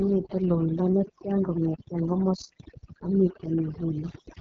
komiten loindo netian kong'eten komosi amiten nguno